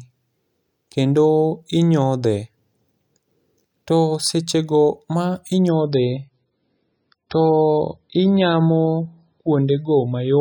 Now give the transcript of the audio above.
kendo inyodhe. To seche go ma inyodhe, to inyamo kuonde go mayom,